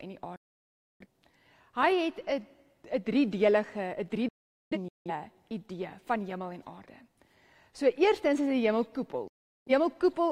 en die aarde Hy het 'n 'n driedelige, 'n driedimensionele idee van hemel en aarde. So eerstens is die hemelkoepel. hemelkoepel